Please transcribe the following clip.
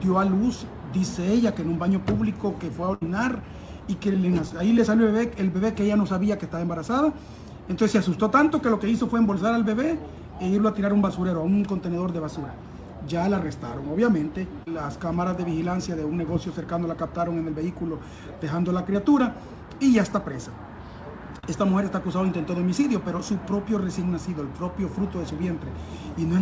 dio a luz, dice ella, que en un baño público que fue a orinar y que ahí le salió el bebé, el bebé que ella no sabía que estaba embarazada. Entonces se asustó tanto que lo que hizo fue embolsar al bebé e irlo a tirar a un basurero, a un contenedor de basura. Ya la arrestaron. Obviamente, las cámaras de vigilancia de un negocio cercano la captaron en el vehículo dejando a la criatura y ya está presa. Esta mujer está acusada de intento de homicidio, pero su propio recién nacido, el propio fruto de su vientre. Y no es